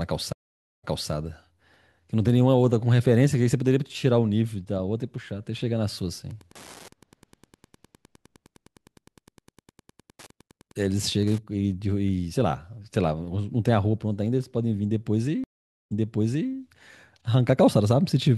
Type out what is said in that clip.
a calçada. Que não tem nenhuma outra com referência, que aí você poderia tirar o nível da outra e puxar até chegar na sua, assim. Eles chegam e, e, sei lá, sei lá, não tem a rua pronta ainda, eles podem vir depois e arrancar a calçada, sabe? Se